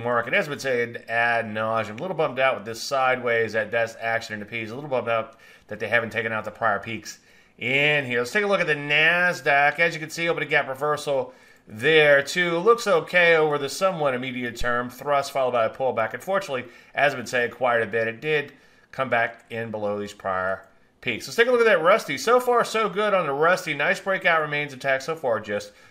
As been say, ad nauseum. A little bummed out with this sideways at best action in the P's. A little bummed out that they haven't taken out the prior peaks in here. Let's take a look at the NASDAQ. As you can see, opening gap reversal there too. Looks okay over the somewhat immediate term. Thrust followed by a pullback. Unfortunately, as I've been saying quite a bit, it did come back in below these prior so Let's take a look at that Rusty. So far, so good on the Rusty. Nice breakout remains intact so far, just